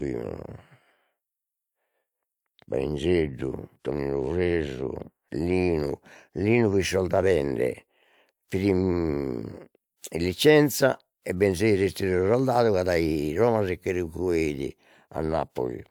fimus Baingieddu, Toninu Fresu, Linu, Linu fit soldadende, in licenza e benzeit 'estidu 'e soldadu ca dai Roma si che recueit a Napoli